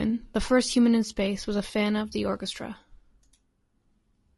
the first human in space, was a fan of the Orchestra.